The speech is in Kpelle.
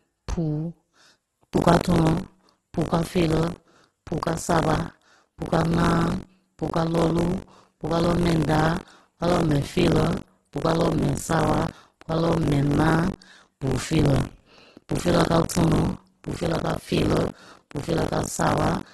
Puu Puu káo tɔnɔ Puu káo feerɛ Puu káo saaɓa Puu káo náaŋ Puu káo lɔ́ɔlu Puu káo lɔ́ɔlu mɛi da Puu káo lɔ́ɔlu mɛi feerɛ Puu káo lɔ́ɔlu mɛi saaɓa Puu káo lɔ́ɔlu mɛi náaŋ Buu feerɛ Buu feerɛ káo tɔnɔ Buu feerɛ káo feerɛ Buu feerɛ káo saaɓa